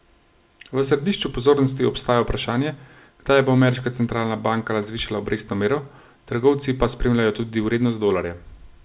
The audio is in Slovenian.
V središču pozornosti ostaja vprašanje, kdaj bo ameriška centralna banka zvišala obrestno mero, trgovci pa spremljajo tudi vrednost dolarja.